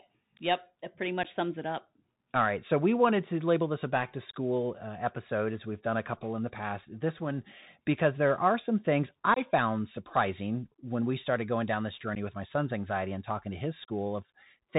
Yep. It pretty much sums it up. All right. So we wanted to label this a back to school uh, episode, as we've done a couple in the past. This one, because there are some things I found surprising when we started going down this journey with my son's anxiety and talking to his school of